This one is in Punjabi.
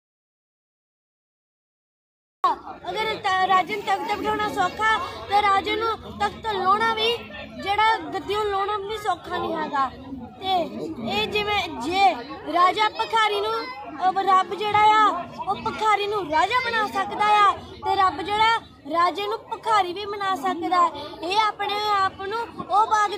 ਆ ਅਗਰ ਰਾਜਨ ਤਖਤ ਤੇ ਬਿਠਾਉਣਾ ਸੌਖਾ ਤੇ ਰਾਜਨ ਨੂੰ ਤਖਤ ਲੋਣਾ ਵੀ ਜਿਹੜਾ ਨੂੰ ਲੋਣਾ ਵੀ ਸੌਖਾ ਨਹੀਂ ਹੈਗਾ ਤੇ ਇਹ ਜਿਵੇਂ ਜੇ ਰਾਜਾ ਪਖਾਰੀ ਨੂੰ ਰੱਬ ਜਿਹੜਾ ਆ ਉਹ ਪਖਾਰੀ ਨੂੰ ਰਾਜਾ ਬਣਾ ਸਕਦਾ ਆ ਤੇ ਰੱਬ ਜਿਹੜਾ ਰਾਜੇ ਨੂੰ ਪਖਾਰੀ ਵੀ ਬਣਾ ਸਕਦਾ ਇਹ ਆਪਣੇ ਆਪ ਨੂੰ ਉਹ ਬਾਗ